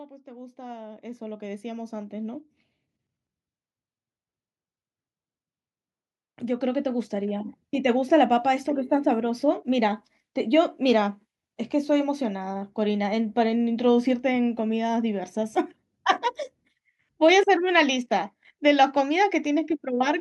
pues te gusta eso, lo que decíamos antes, ¿no? Yo creo que te gustaría. Si te gusta la papa, esto que es tan sabroso, mira, te- yo, mira, es que estoy emocionada, Corina, en- para introducirte en comidas diversas. Voy a hacerme una lista de las comidas que tienes que probar,